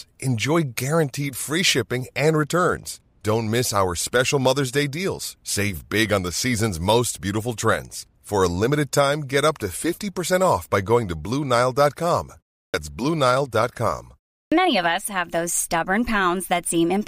enjoy guaranteed free shipping and returns. Don't miss our special Mother's Day deals. Save big on the season's most beautiful trends. For a limited time, get up to 50% off by going to Bluenile.com. That's Bluenile.com. Many of us have those stubborn pounds that seem